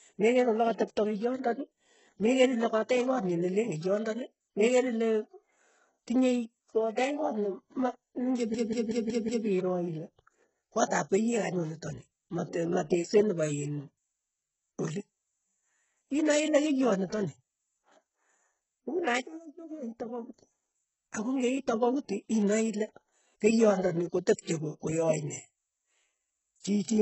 mekere ole katepto keiyondoni. mekere ile koteech koot neleen keiyondi, mekere ile tinyei koteech koot nep- nem ning'ipiro ile koot ap keiyek anyun nitok ni. mate mateksei nipo iin oli. inae ile keiyoot nitok ni, ng'uno achek keiyo keii topauti, ako ng'eitopauti inai ile keyondoni kotepche ko- koyai nee, chichiin